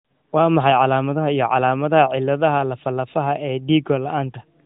Waa maxay calaamadaha iyo calaamadaha cilladaha lafaha lafaha ee dhego-la'aanta?